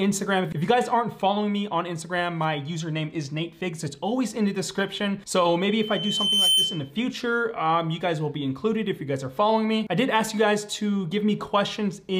Instagram. If you guys aren't following me on Instagram, my username is Nate Figgs. It's always in the description. So maybe if I do something like this in the future, um, you guys will be included if you guys are following me. I did did ask you guys to give me questions in